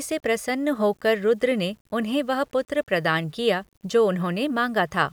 से प्रसन्न होकर रुद्र ने उन्हें वह पुत्र प्रदान किया जो उन्होंने माँगा था।